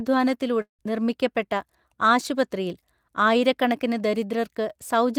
കഠിനാധ്വാനത്തിലൂടെ നിര്‍മ്മിക്കപ്പെട്ട ആശുപത്രിയില്‍ ആയിരക്കണക്കിന് ദരിദ്രര്‍ക്ക്